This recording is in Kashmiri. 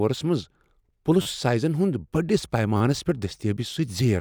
منٛز پلس سایزن ہُنٛد بٔڑس پیمانس پیٹھ دستیابی سۭتۍ زیر